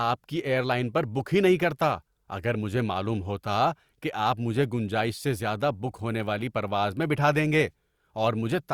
آپ کی airline پر بک ہی نہیں کرتا اگر مجھے معلوم ہوتا کہ آپ مجھے گنجائش سے زیادہ بک ہونے والی پرواز میں بٹھا دیں گے اور مجھے